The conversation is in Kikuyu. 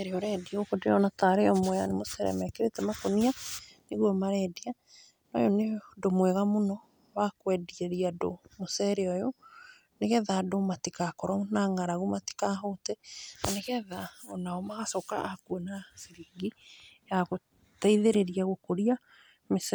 ũrendio, gũkũ ndĩrona tarĩ o Mwea, nĩ mũcere mekĩrĩte makũnia, nĩgwo marendia, ũyũ nĩ ũndũ mwega mũno wa kwenderia andũ mũcere ũyũ, nĩgetha andũ matigakorwo na ng'arangu matikahũte, na nĩgetha onao magacoka akuona ciringi ya gũteithĩrĩria gũkũria mĩcere